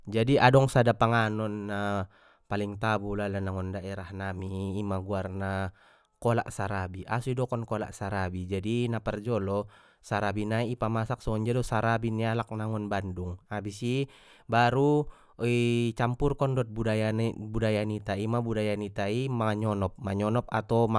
Jadi adong sada panganon na paling tabo ulala na ngon daerah nami ima guarna kolak sarabi aso i dokon kolak sarabi jadi na parjolo sarabi nai i pamasak songonjia do sarabi ni alak nangon bandung abis i baru i campurkon dot budaya nai budaya nita ima budaya nitain manyonop manyonop atau